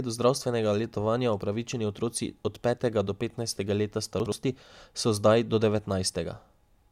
do zdravstvenega letovanja upravičeni otroci od petega do petnajstega leta starosti, so zdaj do devetnajstega.